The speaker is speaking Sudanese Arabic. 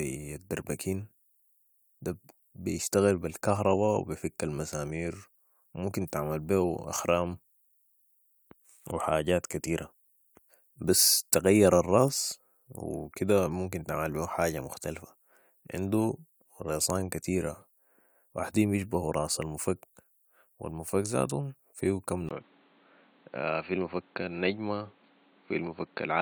زي الدربكين ده بيشتغل بالكهرباء و بفك المسامير ممكن تعمل بيو اخرام و حاجات كتيره بس تغير الراس و كدة ممكن تعمل بيو حاجة مختلفة عندو ريسان كتيرة وحدين بيشيهة راس المفك و المفك زاتو فيو كم نوع في المفك النجمة في المفك